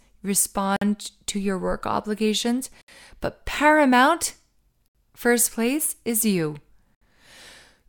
respond to your work obligations, but paramount, first place, is you.